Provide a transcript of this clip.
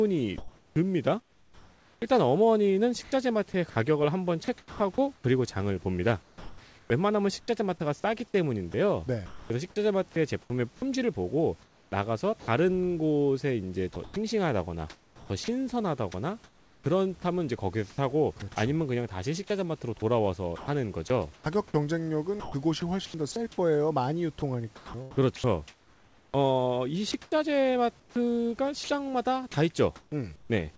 의문이 듭니다. 음. 일단 어머니는 식자재 마트의 가격을 한번 체크하고 그리고 장을 봅니다. 음. 웬만하면 식자재 마트가 싸기 때문인데요. 네. 그래서 식자재 마트의 제품의 품질을 보고 나가서 다른 곳에 이제 더 싱싱하다거나 음. 더 신선하다거나 그렇다면 이제 거기서 사고 그렇죠. 아니면 그냥 다시 식자재마트로 돌아와서 사는 거죠. 가격 경쟁력은 그곳이 훨씬 더 셀 거예요. 많이 유통하니까요. 그렇죠. 어, 이 식자재마트가 시장마다 다 있죠. 음. 네.